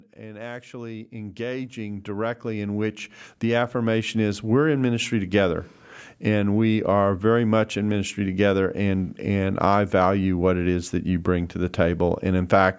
and actually engaging directly in which the affirmation is we're in ministry together and we are very much in ministry together and and I value what it is that you bring to the table and in fact